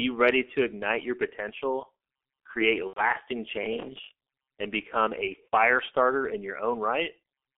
you ready to ignite your potential, create lasting change, and become a fire starter in your own right?